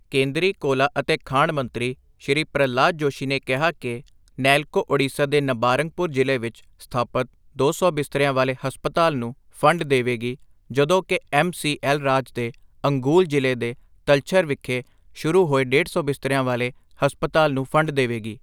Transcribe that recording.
ਕੇਂਦਰੀ ਕੋਲਾ ਅਤੇ ਖਾਣ ਮੰਤਰੀ ਸ਼੍ਰੀ ਪ੍ਰਹਲਾਦ ਜੋਸ਼ੀ ਨੇ ਕਿਹਾ ਕਿ, ਨੈਲਕੋ ਓਡੀਸ਼ਾ ਦੇ ਨਬਾਰੰਗਪੁਰ ਜ਼ਿਲ੍ਹੇ ਵਿੱਚ ਸਥਾਪਿਤ ਦੋ ਸੌ ਬਿਸਤਰਿਆਂ ਵਾਲੇ ਹਸਪਤਾਲ ਨੂੰ ਫੰਡ ਦੇਵੇਗੀ, ਜਦੋਂ ਕਿ ਐੱਮ ਸੀ ਐੱਲ ਰਾਜ ਦੇ ਅੰਗੂਲ ਜ਼ਿਲ੍ਹੇ ਦੇ ਤਲਛਰ ਵਿਖੇ ਸ਼ੁਰੂ ਹੋਏ ਡੇਢ ਸੌ ਬਿਸਤਰਿਆਂ ਵਾਲੇ ਹਸਪਤਾਲ ਨੂੰ ਫੰਡ ਦੇਵੇਗੀ।